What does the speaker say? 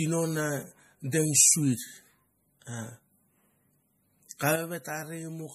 tino na deng suir a kavava et ta rei mo